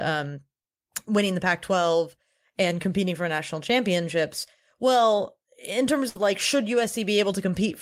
um, winning the Pac-12 and competing for national championships. Well, in terms of like, should USC be able to compete